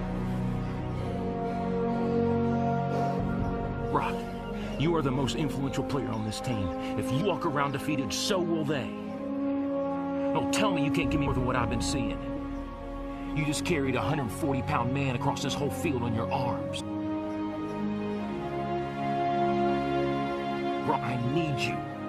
You are the most influential player on this team. If you walk around defeated, so will they. Don't tell me you can't give me than what I've been seeing. You just carried a 140-pound man across this whole field on your arms. Brock, I need